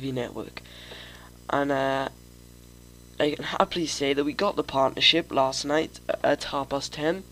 network, and, uh, I can happily say that we got the partnership last night at half past ten,